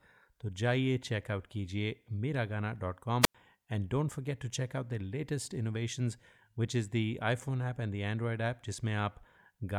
तो जाइए चेकआउट कीजिए मेरा गाना dot com and don't forget to check out the latest innovation which is the iPhone app and the Android app जिसमें आप